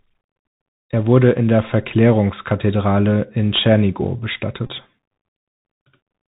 Er wurde in der Verklärungskathedrale in Tschernigow bestattet.